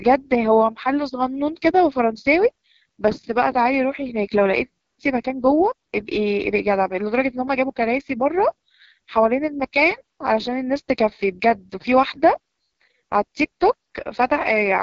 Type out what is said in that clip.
بجد هو محل صغنون كده وفرنساوي بس بقى تعالي روحي هناك لو لقيتي مكان جوه ابقي ابقي جدع بقى لدرجة ان هم جابوا كراسي بره حوالين المكان علشان الناس تكفي بجد في واحدة على التيك توك فتح آه،